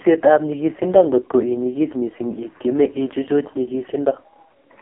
Ripseet ap nyikisindo ngot ko inyikis missing, itieme ichuchuch nyikisindo